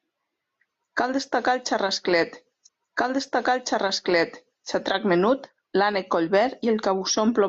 Cal destacar el xarrasclet, xatrac menut, l'Ànec collverd i el cabussó